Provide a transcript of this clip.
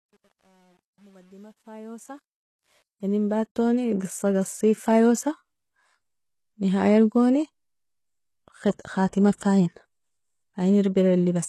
mogadima faiosa, inenbatoni gisaga asi faiosa nihayalgoni khatima faina ein irbirali bas.